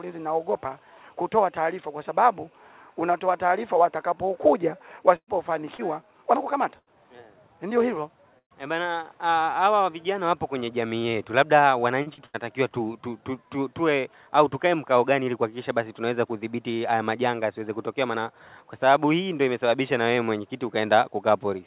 ulinzi naogopa kutoa taarifa, kwa sababu unatoa taarifa, watakapokuja wasipofanikiwa wanakukamata. Ndio hilo. Eh, bana, hawa vijana wapo kwenye jamii yetu, labda wananchi tunatakiwa tu, tu, tu, tu, tuwe au tukae mkao gani ili kuhakikisha basi tunaweza kudhibiti haya majanga yasiweze kutokea, maana kwa sababu hii ndio imesababisha na wewe mwenyekiti ukaenda kukaa polisi.